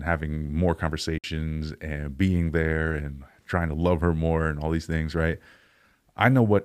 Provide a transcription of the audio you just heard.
having more conversations and being there and trying to love her more and all these things, right? I know what